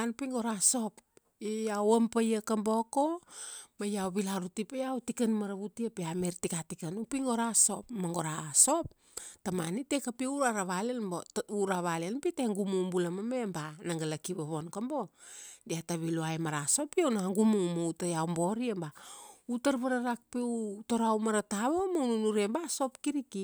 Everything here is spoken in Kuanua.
pi go ra sop. Io iau am pa ia koboko, ma iau vilaur uti pi iau tikan maravut ia pi amir tikatikan upi go ra sop. Ma go ra sop, tamana i te kapia ura ra valian. Ma, te, ura valian pi tie gumu bula mame ba na gala kivovon gobo. Diata viluai mara sop io unagumu. Ma to, ia borai ba, u tar vararak pi u torau mara tava ma u nunure ba a sop kiri ki.